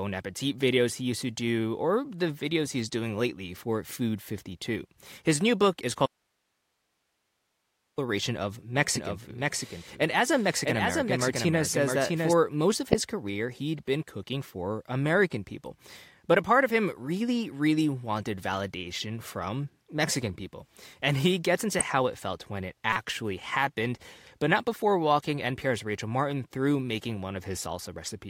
Bon Appetit videos he used to do or the videos he's doing lately for Food 52. His new book is called exploration of Mexican food. And as a Mexican American, Martinez says that for most of his career, he'd been cooking for American people. But a part of him really, really wanted validation from Mexican people. And he gets into how it felt when it actually happened, but not before walking NPR's Rachel Martin through making one of his salsa recipes.